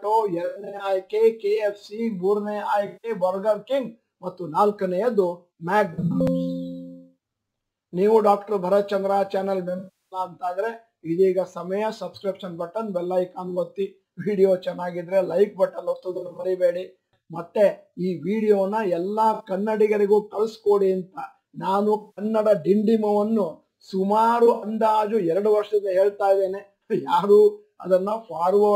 ಎರಡನೇ ಆಯ್ಕೆ K F C ಮೂರನೇ ಆಯ್ಕೆ ಬರ್ಗರ್ ಕಿಂಗ್ ಮತ್ತು ನಾಲ್ಕನೆಯದು ಮ್ಯಾಕ್ಡೊನಾಲ್ಡ್ಸ್ ನೀವು doctor Bharat Chandra channel member ಅಂತಾದ್ರೆ ಇದೀಗ ಸಮಯ ಸಬ್ಸ್ಕ್ರಿಪ್ಷನ್ ಬಟನ್ ಬೆಲ್ ಐಕಾನ್ ಒತ್ತಿ ವಿಡಿಯೋ ಚೆನ್ನಾಗಿದ್ರೆ ಲೈಕ್ ಬಟನ್ ಒತ್ತೋದನ್ನು ಮರಿಬೇಡಿ ಮತ್ತೆ ಈ ವಿಡಿಯೋನ ಎಲ್ಲಾ ಕನ್ನಡಿಗರಿಗೂ ಕಳಿಸ್ಕೊಡಿ ಅಂತ ನಾನು ಕನ್ನಡ ಡಿಂಡಿಮವನ್ನು ಸುಮಾರು ಅಂದಾಜು ಎರಡು ವರ್ಷದಿಂದ ಹೇಳ್ತಾ ಇದ್ದೇನೆ ಯಾರು ಅದನ್ನ ಫಾರ್ವರ್ಡ್